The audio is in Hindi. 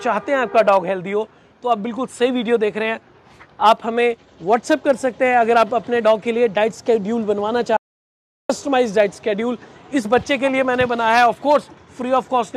चाहते हैं आपका डॉग हेल्दी हो तो आप बिल्कुल सही वीडियो देख रहे हैं आप हमें व्हाट्सअप कर सकते हैं अगर आप अपने डॉग के लिए डाइट स्केड्यूल बनवाना चाहते कस्टमाइज डाइट स्केड्यूल इस बच्चे के लिए मैंने बनाया है ऑफकोर्स फ्री ऑफ कॉस्ट